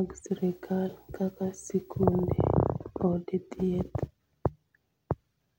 sirikal kaka sikunde, od thieth